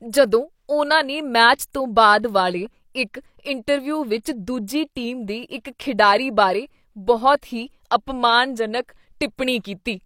ਜਦੋਂ ਉਨ੍ਹਾਂ ਨੇ ਮੈਚ ਤੋਂ ਬਾਅਦ ਵਾਲੇ ਇੱਕ ਇੰਟਰਵਿਊ ਵਿੱਚ ਦੂਜੀ ਟੀਮ ਦੇ ਇੱਕ ਖਿਡਾਰੀ ਬਾਰੇ ਬਹੁਤ ਹੀ ਅਪਮਾਨਜਨਕ ਟਿੱਪਣੀ ਕੀਤੀ।